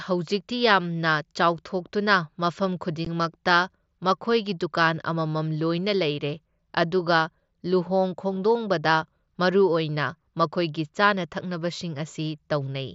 ꯍꯧꯖꯤꯛꯇꯤ ꯌꯥꯝꯅ ꯆꯥꯎꯊꯣꯛꯇꯨꯅ ꯃꯐꯝ ꯈꯨꯗꯤꯡꯃꯛꯇ ꯃꯈꯣꯏꯒꯤ ꯗꯨꯀꯥꯟ ꯑꯃꯃꯝ ꯂꯣꯏꯅ ꯂꯩꯔꯦ, ꯑꯗꯨꯒ ꯂꯨꯍꯣꯡ ꯈꯣꯡꯗꯣꯡꯕꯗ ꯃꯔꯨꯑꯣꯏꯅ ꯃꯈꯣꯏꯒꯤ ꯆꯥꯅ ꯊꯛꯅꯕꯁꯤꯡ ꯑꯁꯤ ꯇꯧꯅꯩ꯫